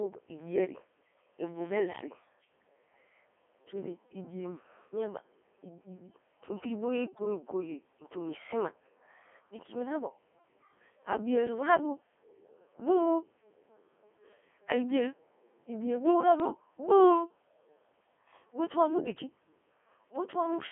ibia re i bube vaire tomi ibiye mieba tomi ibiye mieba tomkri boye goye goye intomi sinba diki iminabo aibiye eri wirero be ibiye bo wirero boo bote wa mu didi bote wa mu